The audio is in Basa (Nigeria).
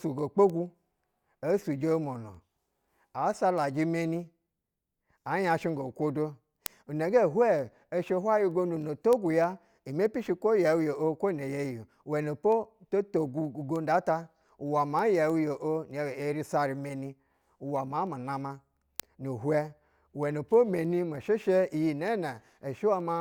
osugo kpogu, e suje umwono a-a salajɛ meni, a nyashɛnga nkwodo. Inɛgɛ hwɛ ishɛ hwayɛ goudu na togwu ya imepish kwa yɛu yo o kwo inɛ yeyi-o, uwɛnɛpo to togu ugondu ata uwɛ maa yɛu yo’o ni yɛ-u yeyi e’yeri sarɛ meni uwɛ maa mu nama ni ihwɛ. uwɛnɛ po meni mɛshɛshɛ iyi nɛɛnɛ ishɛ ya ma